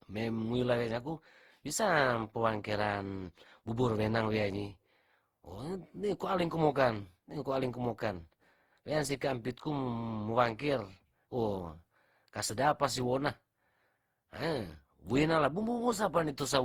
memwila nenyaku wisam pewangkelan bubur wenang wiaini onde koaleng kumokan koaleng kumokan weansi kampit kum mowangkir wo kasedapasi wona haa wenala bumbu tusapane tusa